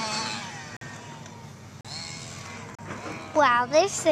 Wow, this